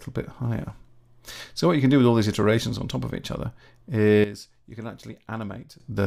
bit higher. So what you can do with all these iterations on top of each other is you can actually animate the